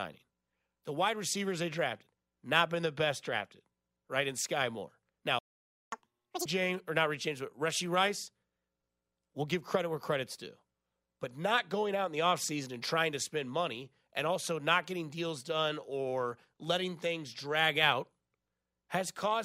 signing. The wide receivers they drafted, not been the best drafted, right? In Sky Moore. Now, Richie James, or not Richie James, but Rashee Rice, we'll give credit where credit's due. But not going out in the offseason and trying to spend money and also not getting deals done or letting things drag out has caused